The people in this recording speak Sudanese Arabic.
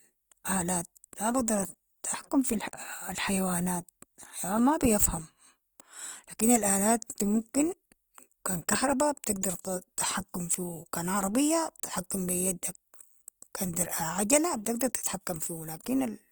الآلات، ما بقدر- احكم في الحيوانات، الحيوانان ما بيفهم، لكن الآلات انت ممكن كان كهرباء بتقدر- تحكم فيهو، كان عربية بتحكم بي يدك، كان- عجلة بتقدر تتحكم فيهو، لكن